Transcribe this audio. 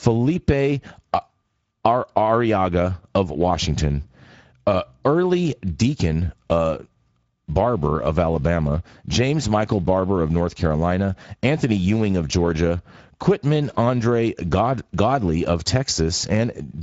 Felipe uh, Ar- Arriaga of Washington, uh, Earl Deacon. Uh, Barber of Alabama, James Michael Barber of North Carolina, Anthony Ewing of Georgia, Quitman Andre God- Godley of Texas, and